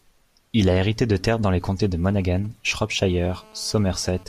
Il a hérité de terres dans les comtés de Monaghan, Shropshire, Somerset